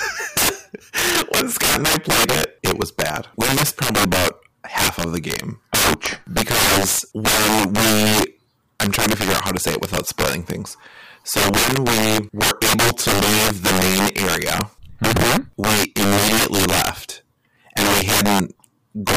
when Scott and I played it, it was bad. We missed probably about half of the game. Ouch. Because when we I'm trying to figure out how to say it without spoiling things. So when we were able to leave the main area, mm-hmm. we immediately left, and we hadn't